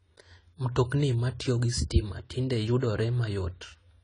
Mtokni matiyo gi stima tinde yudore mayot.